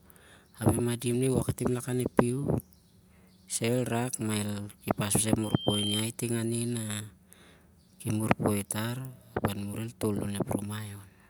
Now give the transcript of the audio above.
Azpeh mandingna i woki tim lon piu isaloh el rak, mah el khep pas ep morpoi in ep iahi ap el rhol ep rumai on-.